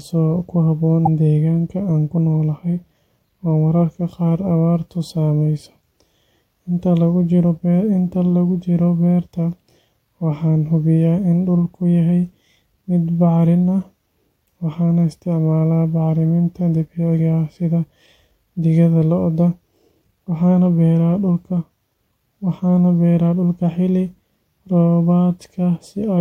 taasoo ku habboon deegaanka aan ku noolahay oo mararka qaar abaartu saameyso. Inta lagu jiro beerta, waxaan hubiyaa in dhulku yahay mid bacrin ah, waxaana isticmaalaa bacriminta dabiiciga ah sida digada lo’da. Waxaan beeraa dhulka xilli roobaadka si ay